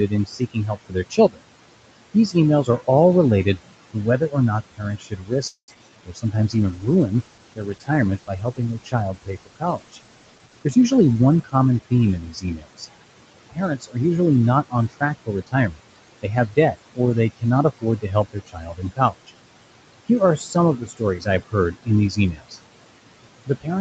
in seeking help for their children. These emails are all related to whether or not parents should risk, or sometimes even ruin, their retirement by helping their child pay for college. There's usually one common theme in these emails. The parents are usually not on track for retirement, they have debt, or they cannot afford to help their child in college. Here are some of the stories I've heard in these emails. The parents have